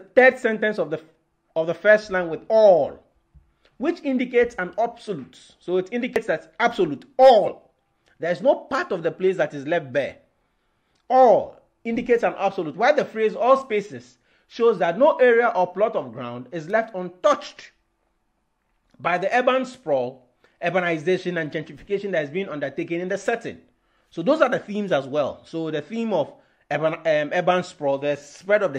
third sentence of the, of the first line with all, which indicates an absolute. So it indicates that absolute, all. There is no part of the place that is left bare. All indicates an absolute, while the phrase all spaces shows that no area or plot of ground is left untouched by the urban sprawl, urbanization, and gentrification that has been undertaken in the setting. So those are the themes as well. So the theme of urban, um, urban sprawl, the spread of the